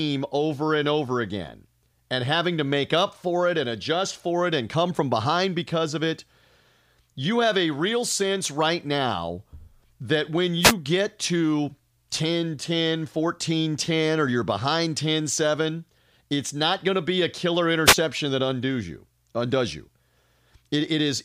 over and over again and having to make up for it and adjust for it and come from behind because of it. You have a real sense right now that when you get to 10 10, 14 10, or you're behind 10 7, it's not going to be a killer interception that undoes you. Undoes you. It, it is.